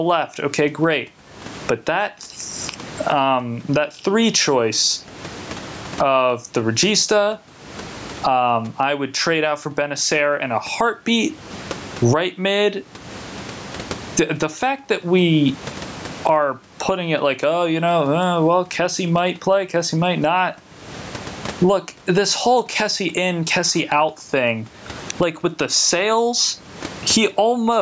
left, okay, great. But that um, that three choice of the Regista, um, I would trade out for Bennacer and a heartbeat, right mid. The, the fact that we are putting it like, oh, you know, uh, well, Kessie might play, Kessie might not. Look, this whole Kessie in, Kessie out thing, like with the sales, he almost